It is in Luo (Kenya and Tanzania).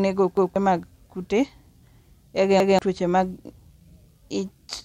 nego kute mag kute e geng'o tuoche mag ich.